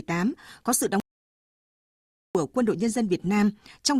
có sự đóng của quân đội nhân dân Việt Nam, trong